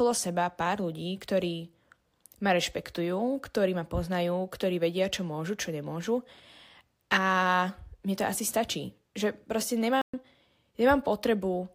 seba pár ľudí, ktorí ma rešpektujú, ktorí ma poznajú, ktorí vedia, čo môžu, čo nemôžu. A mi to asi stačí. Že proste nemám, nemám potrebu